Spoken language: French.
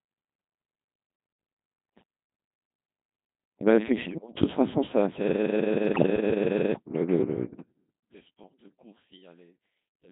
Bah effectivement, de toute façon, ça, ça le, le- le- les sports de course. Il y a les, il y a